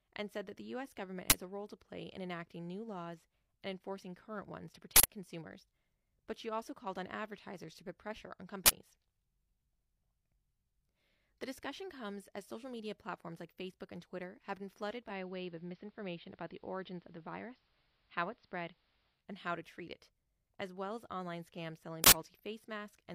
and said that the U.S. government has a role to play in enacting new laws and enforcing current ones to protect consumers, but she also called on advertisers to put pressure on companies. The discussion comes as social media platforms like Facebook and Twitter have been flooded by a wave of misinformation about the origins of the virus, how it spread, and how to treat it, as well as online scams selling faulty face masks and